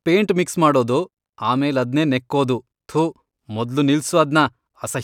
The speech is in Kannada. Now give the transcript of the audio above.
ಪೇಂಟ್ ಮಿಕ್ಸ್ ಮಾಡೋದು, ಆಮೇಲದ್ನೇ ನೆಕ್ಕೋದು.. ಥು, ಮೊದ್ಲು ನಿಲ್ಸು ಅದ್ನ..